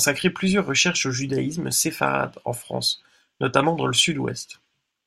consacré plusieurs recherches au judaïsme séfarade, en France, notamment dans le sud-ouest.